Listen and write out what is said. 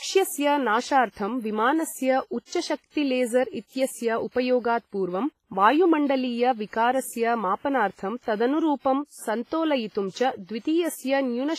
लक्ष्यस्य नाशार्थं विमानस्य उच्चशक्तिलेज़र् इत्यस्य उपयोगात् पूर्वं वायुमण्डलीय विकारस्य मापनार्थं तदनुरूपं सन्तोलयितुं च द्वितीयस्य